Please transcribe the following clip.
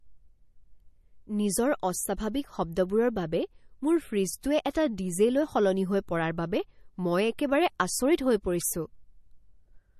নিজৰ অস্বাভাৱিক শব্দবোৰৰ বাবে মোৰ ফ্ৰিজটোৱে এটা ডিজে লৈ সলনি হৈ পৰাৰ বাবে মই একেবাৰে আচৰিত হৈ পৰিছোঁ।